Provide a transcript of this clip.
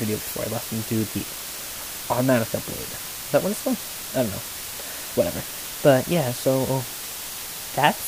video before I left and do the automatic upload. Is that what it's called? I don't know. Whatever. But yeah, so that's